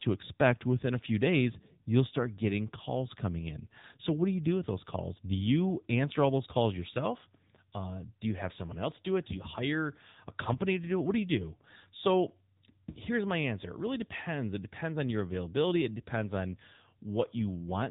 to expect within a few days you'll start getting calls coming in. So, what do you do with those calls? Do you answer all those calls yourself? Uh, do you have someone else do it? Do you hire a company to do it? What do you do? So, here's my answer it really depends. It depends on your availability, it depends on what you want